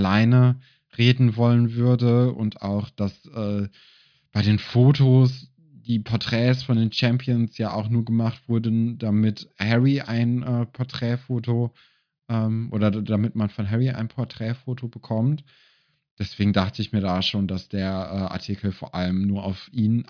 alleine reden wollen würde und auch, dass äh, bei den Fotos die Porträts von den Champions ja auch nur gemacht wurden, damit Harry ein äh, Porträtfoto ähm, oder damit man von Harry ein Porträtfoto bekommt. Deswegen dachte ich mir da schon, dass der äh, Artikel vor allem nur auf ihn